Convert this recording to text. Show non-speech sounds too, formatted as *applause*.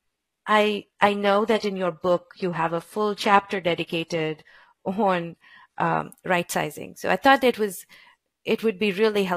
I I know that in your book you have a full chapter dedicated *laughs* on um, right sizing. So I thought it was it would be really